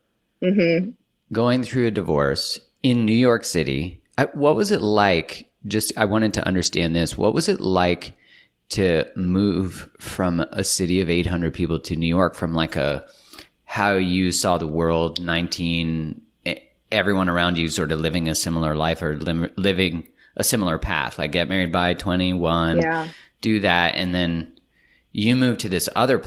Mm-hmm. Going through a divorce in New York City. I, what was it like? Just I wanted to understand this. What was it like to move from a city of 800 people to New York from like a how you saw the world 19 everyone around you sort of living a similar life or lim- living a similar path, like get married by 21, yeah. do that. And then you move to this other